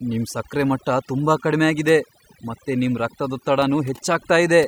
ನಿಮ್ ಸಕ್ರೆ ಮಟ್ಟ ತುಂಬಾ ಕಡ್ಮೆ ಆಗಿದೆ, ಮತ್ತೆ ನಿಮ್ ರಕ್ತದೊತ್ತಡನೂ ಹೆಚ್ಚಾಗ್ತಾ ಇದೆ.